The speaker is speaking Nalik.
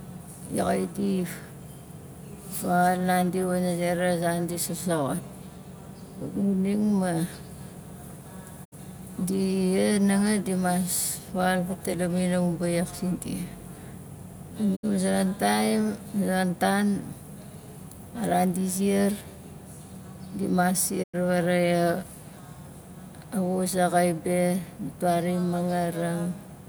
xawit di fa- fawaal nandi wana zera zan di sasoxot xuning ma dia nanga di mas wan fatali amu baiyak sindia xuning ma zonon taim zonon tan a ran di ziar dimas siar vaaraxaiang a xu zaxai be ma twarai mangarang